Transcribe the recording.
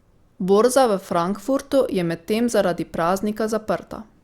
Borza v Frankfurtu je medtem zaradi praznika zaprta.